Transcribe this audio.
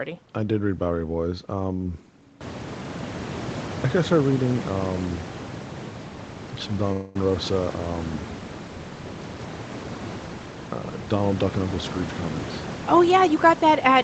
already. I did read Bowery Boys. Um, I started reading um, some Don Rosa, um, uh, Donald Duck and Uncle Scrooge comics. Oh yeah, you got that at